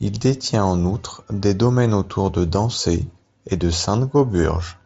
Il détient en outre des domaines autour de Dancé et de Sainte-Gauburge.